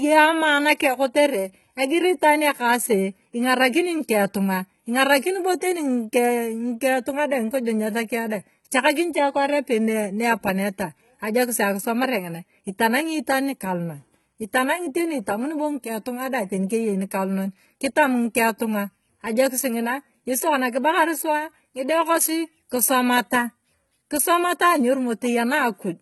eyesiamaan keng ketere egirii itaan ekasii ingarakani nyikengetunga. ingakarani bo akware apei nei eponeta ajukis akisomare ngiina itanang'i itaan mikalunon, itanang'teeni itamuni bo ng'iketunga ajokis ngina ngesi tokona kibalari suwa ng'ide tunga ajokis ngina ngesi tokona kibalari suwa ng'de kosi kisomota. kisomata anieru tegena akuj.